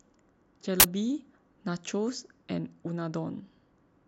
Jalebi Nachos and Unadon